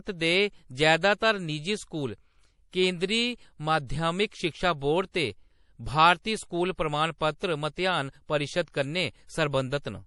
दे जैदातर निजी स्कूल केंदरी माध्यमिक शिक्षा बोर्ड ते भारती स्कूल प्रमाण पत्र मतेहान परिशद् कन्नै सरबंधत न।